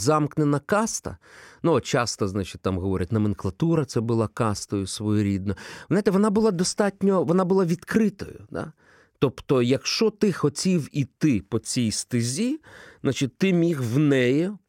замкнена каста? Ну, часто, значить, там говорять, номенклатура це була кастою своєрідно. Знаєте, вона була достатньо, вона була відкритою. Да? Тобто, якщо ти хотів іти по цій стезі, значить ти міг в неї